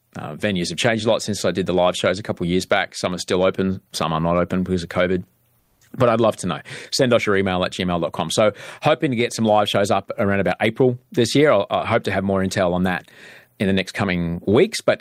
Uh, venues have changed a lot since I did the live shows a couple of years back. Some are still open, some are not open because of COVID. But I'd love to know. Send us your email at gmail.com. So, hoping to get some live shows up around about April this year. I'll, I hope to have more intel on that in the next coming weeks, but